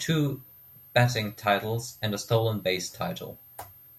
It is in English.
two batting titles and a stolen base title.